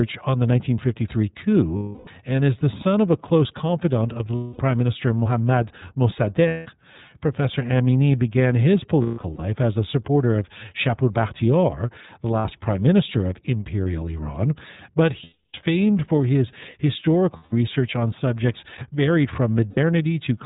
on the 1953 coup and is the son of a close confidant of the Prime Minister Mohammad Mossadegh. Professor Amini began his political life as a supporter of Shapur Bakhtiar, the last prime minister of imperial Iran, but famed for his historical research on subjects varied from modernity to